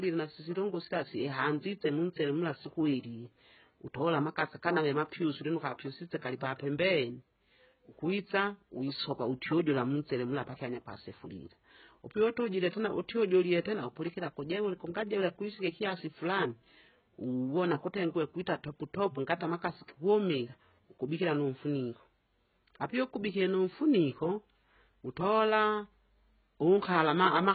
nasisilungo sila sihanzise munsele mula sikwili, utola amakasi kanave mapyusu lino ukapyusise kalipapembeni, ukwitsa wisopa wuti ujula munsele mula pakyanya pasefurira. Upyu utujire tena uti ujulie tena upulikira kujewule kungajeule kwisika ikiasi flana, uwona kutengue kwita toputopu ngate amakasi kikumila, ukubikila ukubikila numfuniko. Api ukubikire numfuniko, utola! unkala maa